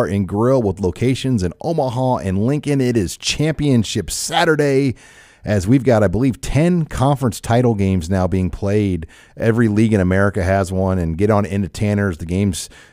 and Grill with locations in Omaha and Lincoln. It is Championship Saturday as we've got, I believe, 10 conference title games now being played. Every league in America has one, and get on into Tanner's. The games